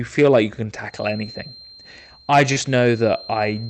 feel like you can tackle anything. I just know that I don't